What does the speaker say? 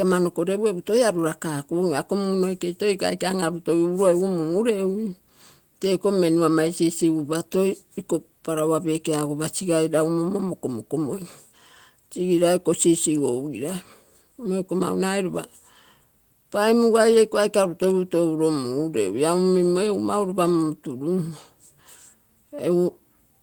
amanioke legu egu to alulakakogim, ako muu nakei toi iko aike an-arulakakogigu egu ulo mureui. Te iko meniu ama isi-isigupa toi iko palaua peki ago pasigai lagumommo mokouokomoim sigilai kosi isigou gilia mmo iko mau nagai lopa paimugaie iko aike arutogigu toi uro mureui, ia um uimmoi egu mau lopa mumuturum o. Ego